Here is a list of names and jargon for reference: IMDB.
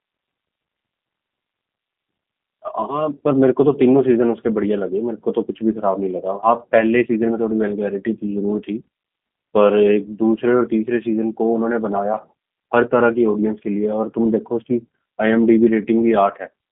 हाँ पर मेरे को तो तीनों सीजन उसके बढ़िया लगे मेरे को तो कुछ भी खराब नहीं लगा हाँ पहले सीजन में थोड़ी वेलगैरिटी तो जरूर थी पर एक दूसरे और तीसरे सीजन को उन्होंने बनाया हर तरह की ऑडियंस के लिए और तुम देखो उसकी आईएमडीबी रेटिंग भी आठ है